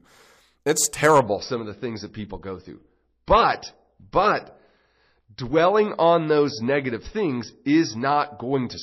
It's terrible, some of the things that people go through. But, but, dwelling on those negative things is not going to